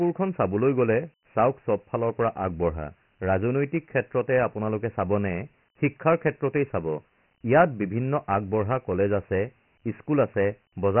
চাবলৈ গ'লে চাওক সবফালৰ পৰা আগবঢ়া ৰাজনৈতিক ক্ষেত্ৰতে আপোনালোকে চাবনে শিক্ষাৰ ক্ষেত্ৰতেই চাব ইয়াত বিভিন্ন আগবঢ়া কলেজ আছে, স্কুল আছে,